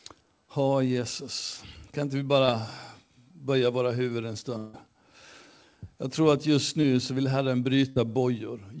Ja, Jesus, kan inte vi bara böja våra huvuden en stund? Jag tror att just nu så vill Herren bryta bojor.